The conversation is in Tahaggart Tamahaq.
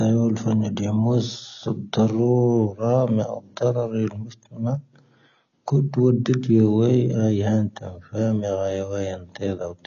ⵢⴰⵡⵍ ⴼⴰⵏⵢⴰⴷⵢⴰⵎⵓⵣ ⵙⵓⴱ ⵜⴰⵔⵓ ⵔⴰⵎⴻ ⴰⵇⵜⴰⵔⴰⵔⵉ ⵍⵎⵓⵣⵜⴻⵎⴰ. ⵇⵓⴷⵡⴰⴷⴷⵉ ⵜⵉⵢⴰⵡⴰⵢ ⴰⵢⵢⵀⴰⴰⵏ ⵜⴰⵏⴼⴰⵎⵢⴰ ⴰⵢⵢⵀⴰⴰⵏ ⵜⵉⵢⵢⴰⴰⵏ ⵜⵉⵢⵢⴰⴰⵏ